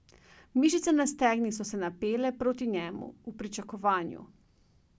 Mišice na stegnih so se napele proti njemu, v pričakovanju.